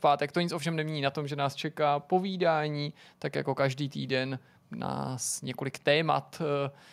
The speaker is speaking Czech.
pátek. To nic ovšem nemění na tom, že nás čeká povídání, tak jako každý týden nás několik témat eh,